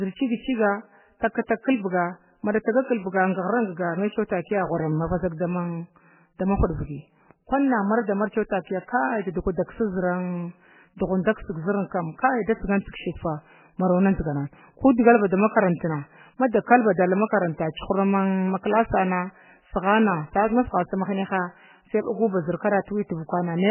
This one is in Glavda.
kilbia ma gahragi mada ta uuda mai takiya gwurim vadzak dama hudvigya, kuna marga mary takiya kuna dughun daksig zəirna da tsigant tsig shigfa ko digalba da makarantna chuhra ma klasana masigas da hinaha baguba karatu